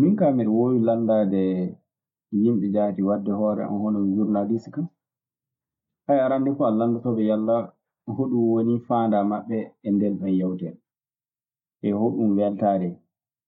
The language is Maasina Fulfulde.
Minkaa miɗe woowi lanndaade e yimɓe jaati, wadde hoore am yono mi jurnalis kaa. Arannde fuu a lanndotoɓe yalla hoɗum woni faandaa maɓɓe e nden ɗoo yewtere. E hoɗum weltaare